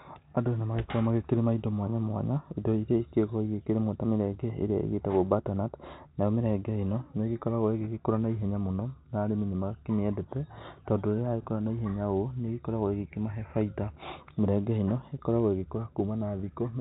Andũ nĩ magĩkoragwo magĩkĩrĩma indo mwanya mwanya indo iria igĩkoragwo igĩkĩrĩmwo ta mĩrege ĩrĩa ĩtagwo Butter Nut ,nayo mĩrenge ĩno nĩ ĩgĩkoragwo ĩgĩgĩkũra na ihenya mũno na arĩmi nĩ makĩmĩendete tondũ rĩrĩa yagĩkũra naihenya ũũ nĩ ĩgĩkoragwo ĩkĩmahe baita mĩrenge ĩno ĩkoragwo ĩgĩkũra kũma na thikũ